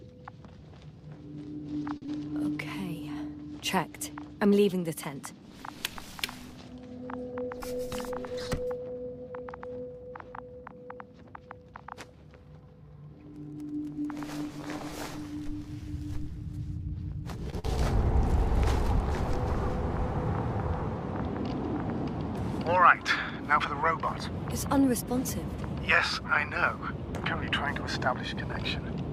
checked. I'm leaving the tent. All right, now for the robot. It's unresponsive. Yes, I know. I'm currently trying to establish connection.